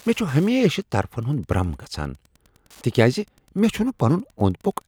مےٚ چُھ ہمیشہِ طرفن ہُند برم گژھان تِكیازِ مےٚ چُھنہٕ پنُن اوٚند پوٚکھ